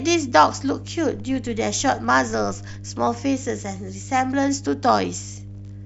these dogs look cute due to their short muzzles small faces and resemblance to toys